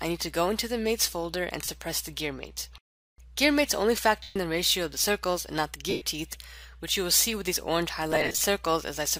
I need to go into the mates folder and suppress the gear mate. Gear mates only factor the ratio of the circles and not the gear teeth, which you will see with these orange highlighted circles as I